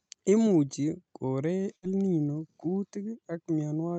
Imuchi korei EL Nino kuutik ak